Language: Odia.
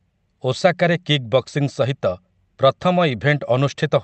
ଓସାକାରେ କିକ୍ ବକ୍ସିଂ ସହିତ ପ୍ରଥମ ଇଭେଣ୍ଟ ଅନୁଷ୍ଠିତ